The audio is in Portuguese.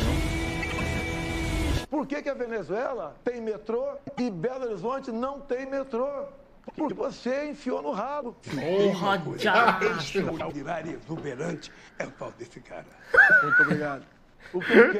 foi? Por que, que a Venezuela tem metrô e Belo Horizonte não tem metrô? porque você enfiou no rabo. Porra, oh, extraordinária, exuberante é o pau desse cara. Muito obrigado o que eu